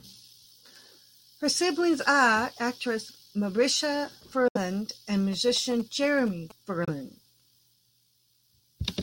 Her siblings are actress Marisha Ferland and musician Jeremy Ferland.